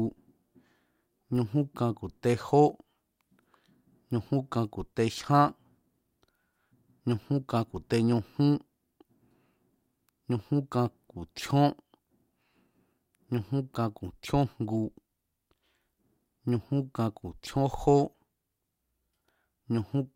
ñujún kan ku̱ tejó, ñujún kan ku̱ tejyán, ñujún kan ku̱ teñujún, ñujún kan ku̱ tjíón, ñujún kan ku̱ tjíójngu, ñujún kan ku̱ tíón jó, ñujún